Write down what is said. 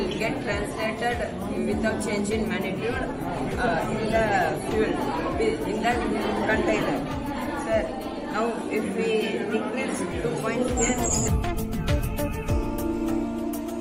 get translated without change in magnitude uh, in the fuel, in that container. now if we